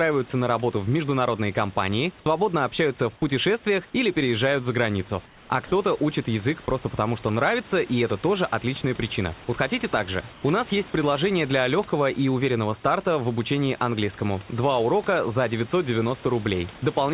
устраиваются на работу в международные компании, свободно общаются в путешествиях или переезжают за границу. А кто-то учит язык просто потому, что нравится, и это тоже отличная причина. Вот хотите так же? У нас есть предложение для легкого и уверенного старта в обучении английскому. Два урока за 990 рублей. Дополнительно